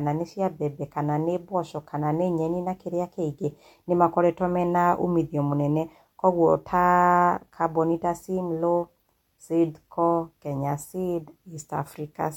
nĩ cia mbembe, kana nĩ mboco, kana nĩ nyeni na kĩrĩa kĩngĩ, nĩ makoretwo mena umithio mũnene. Kwoguo ta, kambuni ta Simlaw, SEEDCO, KENYA SEED, EAST AFRICA